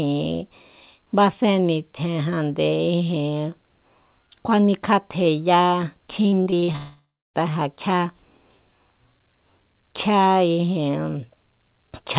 ijin basen nitjenjande ijin kuanikjatjeya kjindijande ngat'a'a ja kjia- kjia ijin kjia